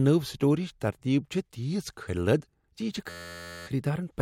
نٔو سٹورٕچ ترتیب چھےٚ تیٖژ کھرۍلد۔ یہ چھ خریدارن